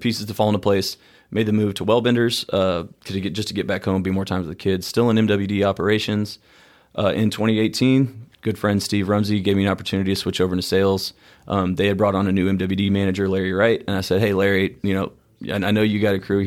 pieces to fall into place. Made the move to Wellbenders uh, to get just to get back home, be more time with the kids. Still in MWD operations uh, in 2018. Good friend Steve Rumsey gave me an opportunity to switch over into sales. Um, they had brought on a new MWD manager, Larry Wright, and I said, "Hey, Larry, you know, I know you got a crew